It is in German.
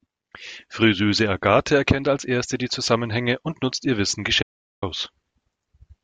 Friseuse Agathe erkennt als erste die Zusammenhänge und nutzt ihr Wissen geschäftlich aus.